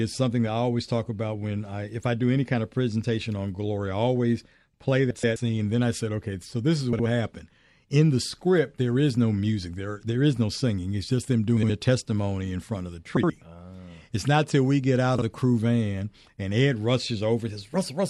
is something that I always talk about when I if I do any kind of presentation on glory, I always play that scene. Then I said, okay, so this is what happened in the script there is no music there there is no singing it's just them doing their testimony in front of the tree ah. It's not till we get out of the crew van and Ed rushes over and says, Russell, Russell,